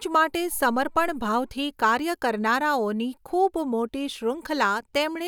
માટે સમર્પણ ભાવથી કાર્ય કરનારાઓની ખૂબ મોટી શ્રૃંખલા તેમણે